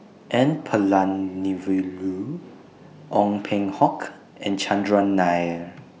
N Palanivelu Ong Peng Hock and Chandran Nair